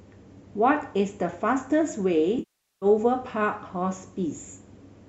what is the fastest way Dover Park Hospice